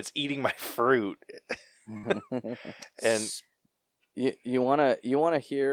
it's eating my fruit and you, you want to you want to hear